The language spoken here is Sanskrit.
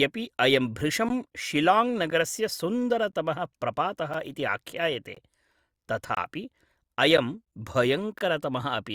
अयं भृशं शिलाङ्ग् नगरस्य सुन्दरतमः प्रपातः इति आख्यायते तथापि अयं भयङ्करतमः अपि